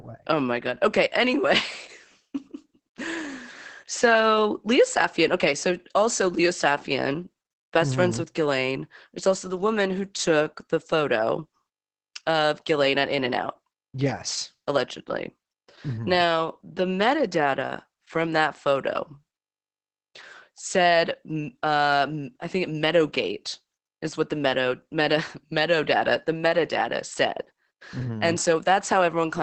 way. Oh my God. Okay. Anyway. so Leo Saffian. Okay. So also Leo Saffian, best mm. friends mm-hmm. with Ghislaine. There's also the woman who took the photo of Ghislaine at In and Out. Yes. Allegedly. Mm-hmm. Now, the metadata from that photo said, um, I think Meadowgate is what the meadow meta meadow data the metadata said, mm-hmm. and so that's how everyone kind